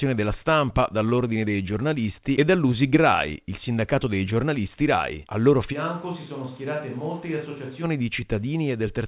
della Stampa, dall'Ordine dei giornalisti e dall'USIG RAI, il sindacato dei giornalisti RAI. Al loro fianco si sono schierate molte associazioni di cittadini e del terzo